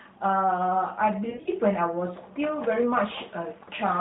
uh I believe when I was still very much a child